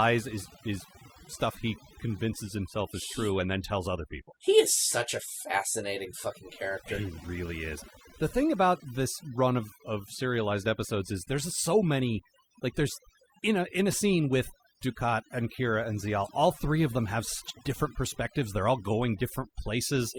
lies is is stuff he convinces himself is true and then tells other people. He is such a fascinating fucking character. He really is the thing about this run of of serialized episodes is there's so many like there's in a in a scene with Dukat and Kira and Ziyal, all three of them have such different perspectives. They're all going different places.